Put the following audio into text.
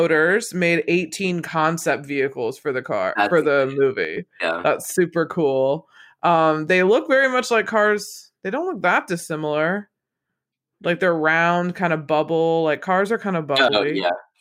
Motors made 18 concept vehicles for the car That's for the movie. Yeah. That's super cool. Um, they look very much like cars. They don't look that dissimilar. Like they're round, kind of bubble. Like cars are kind of oh, bubbly. yeah,